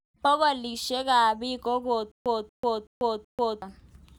Bokolushek ab bik kokituyo